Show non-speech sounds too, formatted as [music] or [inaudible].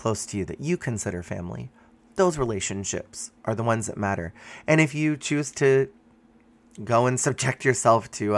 close to you that you consider family, those relationships are the ones that matter. And if you choose to go and [laughs] subject yourself to